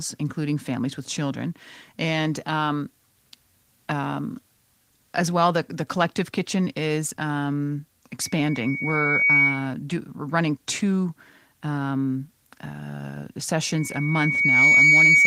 including families with children, and um, um, as well the the collective kitchen is um, expanding. We're uh, do, we're running two. Um, uh, sessions a month now, a morning